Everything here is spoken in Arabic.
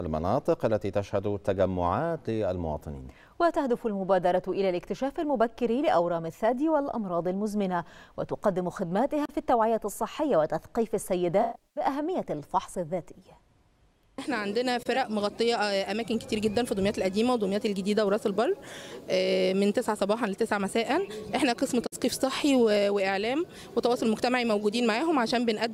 المناطق التي تشهد تجمعات للمواطنين وتهدف المبادرة إلى الاكتشاف المبكر لأورام الثدي والأمراض المزمنة وتقدم خدماتها في التوعية الصحية وتثقيف السيدات بأهمية الفحص الذاتي احنا عندنا فرق مغطيه آه، اماكن كتير جدا في دمياط القديمه ودمياط الجديده وراس البر آه، من 9 صباحا ل 9 مساء احنا قسم تثقيف صحي واعلام وتواصل مجتمعي موجودين معاهم عشان بنقدم